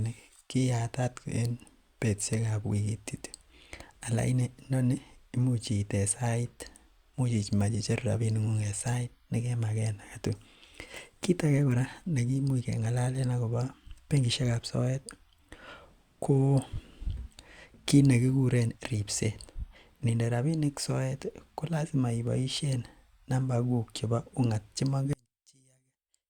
kiatat en betusiekab wikit kityo. Alaini imuch icheru rabinik en sait nekemagen agetugul kit age kora neki much keng'alen akobo bengishekab soet ih ko kit nekikuren ribset. Inginde ko lasima iboisien namba kuuk chebo ung'at chemaingen chi agetugul